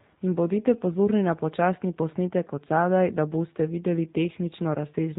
In bodite pozorni na počasni posnetek od zadaj, da boste videli tehnično razsežnost